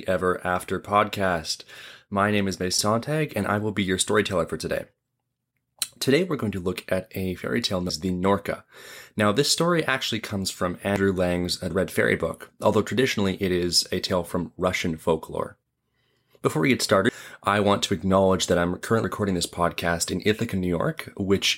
Ever After podcast. My name is Mason Sontag, and I will be your storyteller for today. Today, we're going to look at a fairy tale known as the Norka. Now, this story actually comes from Andrew Lang's uh, The Red Fairy Book, although traditionally it is a tale from Russian folklore. Before we get started, I want to acknowledge that I'm currently recording this podcast in Ithaca, New York, which